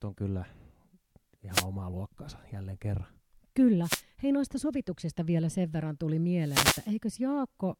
on kyllä ihan omaa luokkaansa jälleen kerran. Kyllä. Hei noista sovituksista vielä sen verran tuli mieleen, että eikös Jaakko